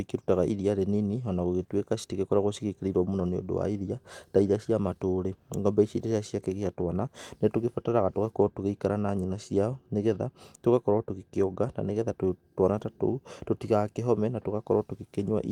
ikĩrutaga iria rĩ nini ona gũtuĩka citikoragwo ciĩkĩrĩirwo mũno nĩ ũndũ wa iria ta iria cia matũri. Ng'ombe ici rĩrĩa ciakĩgĩa twana nĩ tũgĩbataraga tũgagĩkorwo tũgĩikara na nyina ciao, nĩ getha tũgakorwo tũgĩkĩonga na nĩ gretha twana ta tũu tũtigakĩhome. Na tũgakorwo tũgĩkĩnyua